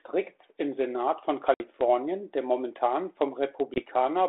Distrikts im Senat von Kalifornien, der momentan vom Republikaner